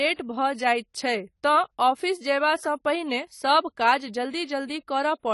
late भऽ जाइत छै तँ ऑफिस जयबासँ पहिने सब काज जल्दी जल्दी करय